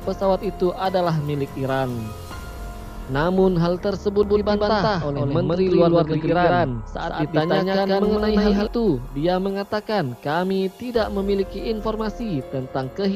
pesawat itu adalah milik Iran. Namun, hal tersebut dibantah oleh Menteri Luar Negeri Iran, saat ditanyakan mengenai hal itu, dia mengatakan kami tidak memiliki informasi tentang